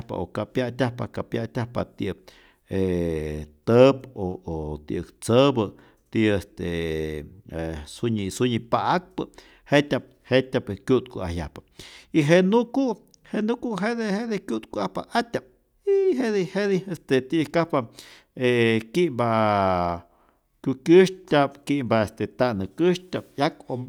o ka pya'tyajpa ka pya'tyajpa ti'yäk je täp o o ti'yäk tzäpä' tiyä este ee sunyi sunyi pa'akpä jetyap jetyap je kyu'tku'ajyajpa, y je nuku' je nuku' jete jete kyu'tku'ajpa atya'p, jiiii jetij jetij este ti'yäjkajpa ki'mp kukyäsytya'p, ki'mpa este ta'näkäsytya'p 'yak'ompapä